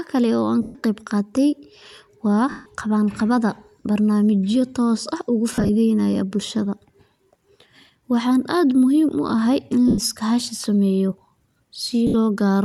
waxakali oo anakaqebqatay wabqawanqawada barnamajiyoh toos aah ah ugu faitheynaya bulshada waxan aad muhim u ahay in iskashidameeyoh si lokaroh